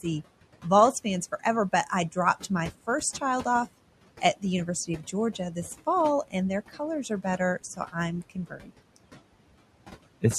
Vols fans forever. But I dropped my first child off at the University of Georgia this fall, and their colors are better, so I'm converting it's